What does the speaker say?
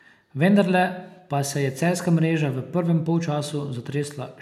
Vendarle pa se je celjska mreža v prvem polčasu zatresla